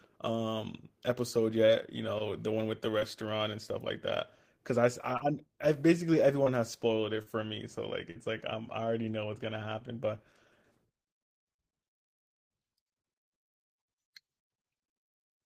um episode yet. You know, the one with the restaurant and stuff like that. Because I, s- I, I- I- basically everyone has spoiled it for me, so like it's like I'm I already know what's gonna happen. But